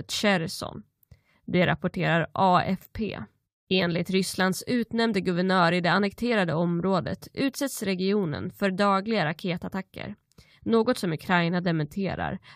Cherson. Det rapporterar AFP. Enligt Rysslands utnämnde guvernör i det annekterade området utsätts regionen för dagliga raketattacker. Något som Ukraina dementerar,